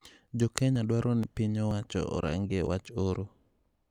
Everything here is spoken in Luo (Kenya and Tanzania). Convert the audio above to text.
Jokenya dwaro ni piny owacho orangie wach oro.